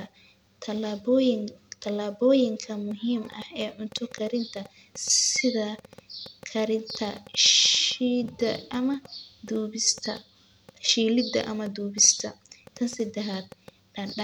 talaaboyin muhiimka ah ee cunta karinta sida karinta shiida ama dubista shiilida ama dubista tan sadexaad